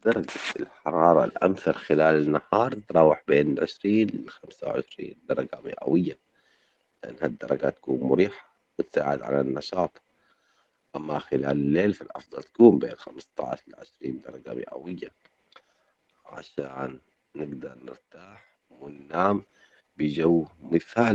درجة الحرارة الأمثل خلال النهار تتراوح بين عشرين لخمسة وعشرين درجة مئوية، إنها الدرجة تكون مريحة بتساعد على النشاط أما خلال الليل فالأفضل تكون بين خمستاش لعشرين درجة مئوية، عشان نجدر نرتاح وننام بجو مثالي